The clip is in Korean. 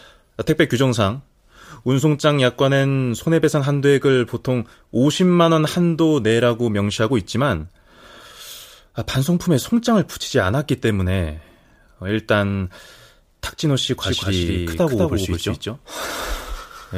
택배 규정상 운송장 약관엔 손해배상 한도액을 보통 50만 원 한도 내라고 명시하고 있지만 아, 반송품에 송장을 붙이지 않았기 때문에 어, 일단 탁진호 씨 과실이 크다고 볼 수 있죠.